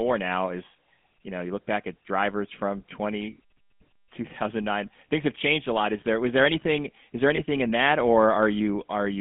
now is you know you look back at drivers from 20 2009 things have changed a lot is there was there anything is there anything in that or are you are